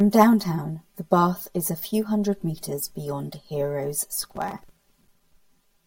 downtown, the bath is a few hundred metres beyond Heroes' Square.